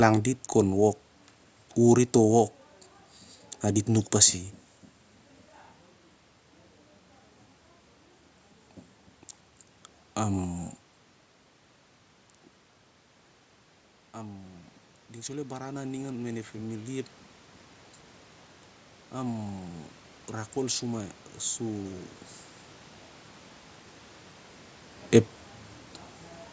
dit kon ur i to wok na mit nuk pal i aru ningn salo ep baran na ning maia ep femili arak kol su, su ep